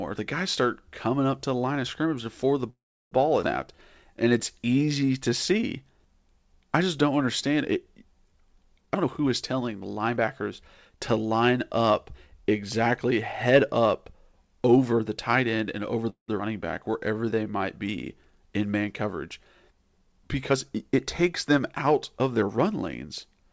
The guys start coming up to the line of scrimmage before the ball is snapped, and it's easy to see. I just don't understand it. I don't know who is telling the linebackers to line up exactly head up over the tight end and over the running back, wherever they might be in man coverage because it takes them out of their run lanes.